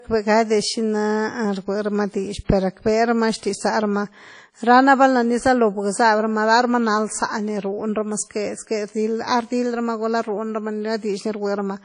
rakvegadiaa’ shinaa r-gurama dix per rakverama xdix zarama, ranáa’ val na niza lo bhu zabyrama, la rama nal za’ny runrama zque-zque rdyl, a rdylrama ni gulaa’ runramany gula dixny rgurama,